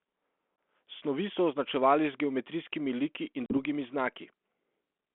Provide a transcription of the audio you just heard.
Snovi so označevali z geometrijskimi liki in drugimi znaki.